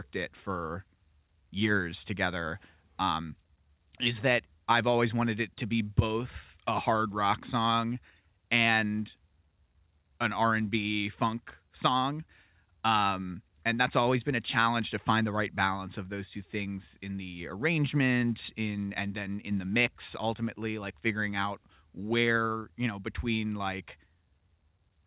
it for years together, um, is that I've always wanted it to be both a hard rock song and an R and B funk song. Um, and that's always been a challenge to find the right balance of those two things in the arrangement in and then in the mix ultimately like figuring out where you know between like